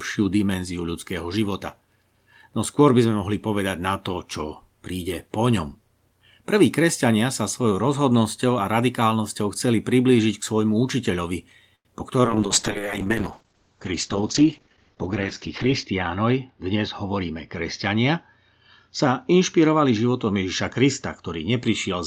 hĺbšiu dimenziu ľudského života – no skôr by sme mohli povedať na to, čo príde po ňom. Prví kresťania sa svojou rozhodnosťou a radikálnosťou chceli priblížiť k svojmu učiteľovi, po ktorom dostali aj meno. Kristovci, po grécky christiánoj, dnes hovoríme kresťania, sa inšpirovali životom Ježiša Krista, ktorý neprišiel